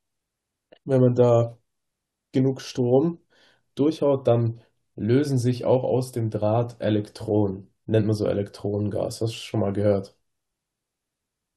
wenn man da genug Strom durchhaut, dann lösen sich auch aus dem Draht Elektronen. Nennt man so Elektronengas. Hast du schon mal gehört?